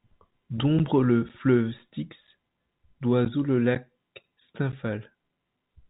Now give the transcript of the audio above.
D’ombres le fleuve Styx, d’oiseaux le lac Stymphale